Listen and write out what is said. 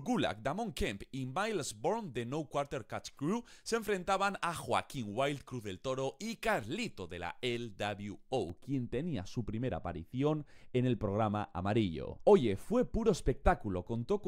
Gulak, Damon Kemp y Miles Bourne de No Quarter Catch Crew se enfrentaban a Joaquín Wild Cruz del Toro y Carlito de la LWO, quien tenía su primera aparición en el programa amarillo. Oye, fue puro espectáculo, contó